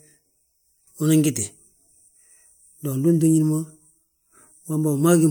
unan giti; Don ndu unto ñín mo, wembe wi maa ggí